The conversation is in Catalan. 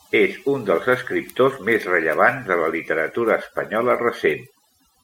És un dels escriptors més rellevants de la literatura espanyola recent.